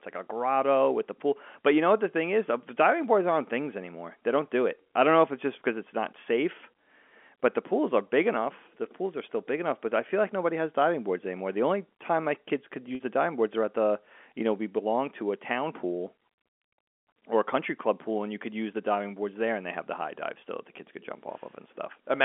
like a grotto with the pool. But you know what the thing is, the diving boards aren't things anymore. They don't do it. I don't know if it's just because it's not safe but the pools are big enough. The pools are still big enough, but I feel like nobody has diving boards anymore. The only time my kids could use the diving boards are at the, you know, we belong to a town pool or a country club pool and you could use the diving boards there and they have the high dive still that the kids could jump off of and stuff.